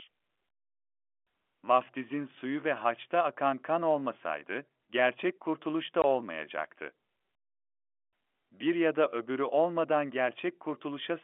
vaftizin suyu ve haçta akan kan olmasaydı, gerçek kurtuluş da olmayacaktı. Bir ya da öbürü olmadan gerçek kurtuluşa